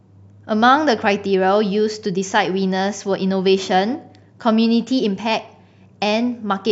among the criteria used to decide winners were innovation community impact and market